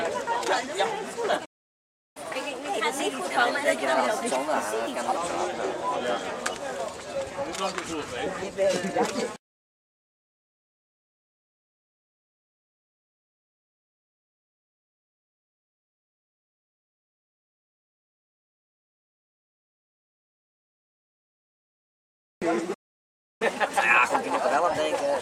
Ja, Ik denk, dat is niet goed komen. En dat kan Ja. is ja, goed, je er wel aan denken.